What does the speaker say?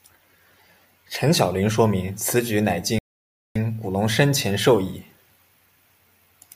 陈晓林说明此举乃经古龙生前授意。